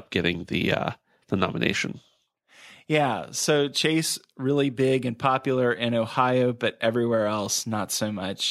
up getting the uh, the nomination. Yeah, so Chase really big and popular in Ohio, but everywhere else not so much.